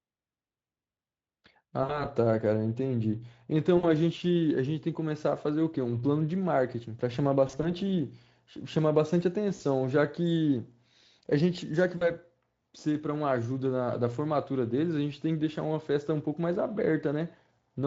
Ah, tá, cara, entendi. Então a gente, a gente tem que começar a fazer o quê? Um plano de marketing para chamar bastante, ch- chamar bastante atenção, já que a gente, já que vai ser para uma ajuda na, da formatura deles, a gente tem que deixar uma festa um pouco mais aberta, né? Não